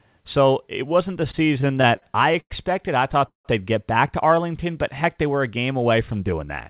So it wasn't the season that I expected. I thought they'd get back to Arlington, but heck, they were a game away from doing that.